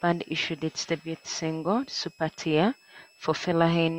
band issued its debut single, "Supertear", for Fellaheen